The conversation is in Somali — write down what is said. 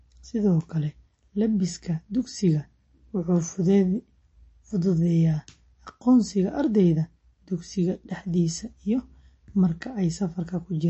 Sidoo kale, labiska dugsiga wuxuu fududeeyaa aqoonsiga ardayda dugsiga dhexdiisa iyo marka ay safarka ku